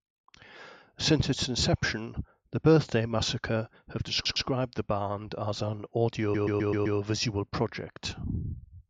Since its inception, The Birthday Massacre have described the band as an audio-visual project.